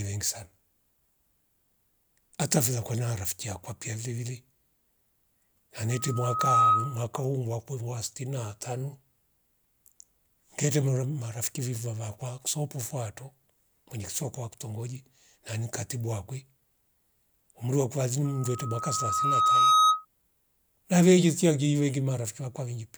terengi sana hata via konara rafkia kwapia vilevile hanete mwaka mh mwaka wakwevu wa sti na tanu, gete mvere marafiki viva vakwa kusopufu ato mwenye kisokwa kitongoji na kikatibi wakwe umuro kulazimu ndwete bwaka salisini na tano naviye chia gia vengi marafiki wakwa vijinipo